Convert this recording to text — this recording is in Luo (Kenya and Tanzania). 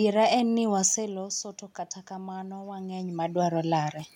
Adiera en ni waseloso to kata kamano wang'eny madwaro lare